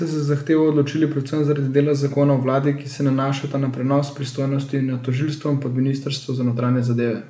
sta se za zahtevo odločili predvsem zaradi dela zakona o vladi, ki se nanašata na prenos pristojnosti nad tožilstvom pod ministrstvo za notranje zadeve.